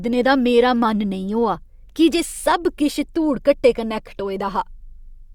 खरीदने दा मेरा मन नेईं होआ की जे सब किश धूड़ घट्टे कन्नै खटोए दा हा।